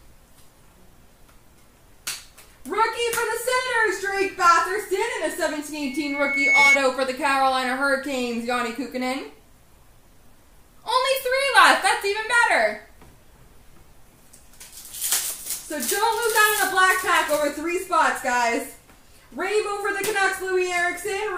Rookie for the Senators, Drake Batherson, and a 17-18 rookie auto for the Carolina Hurricanes, Janne Kuokkanen. don't lose out on a black pack over three spots, guys. Rainbow for the Canucks, Loui Eriksson.